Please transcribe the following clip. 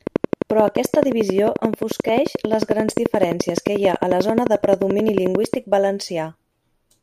Però aquesta divisió enfosqueix les grans diferències que hi ha a la zona de predomini lingüístic valencià.